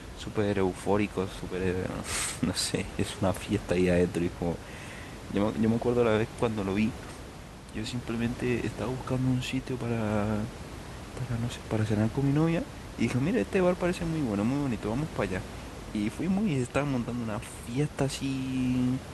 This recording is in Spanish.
súper eufóricos, súper, no sé, es una fiesta ahí adentro. Y es como, yo me, yo me acuerdo la vez cuando lo vi, yo simplemente estaba buscando un sitio para, para, no sé, para cenar con mi novia y dije, mira, este bar parece muy bueno, muy bonito, vamos para allá. Y fuimos y estaban montando una fiesta así,